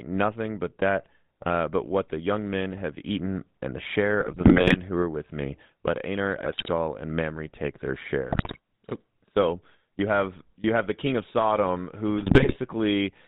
nothing but that. Uh, but what the young men have eaten, and the share of the men who are with me, let Aner, Eshcol, and Mamre take their share. Okay. Oh. So you have you have the king of Sodom, who's basically